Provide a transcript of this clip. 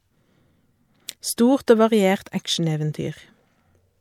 Stort og variert action-eventyr.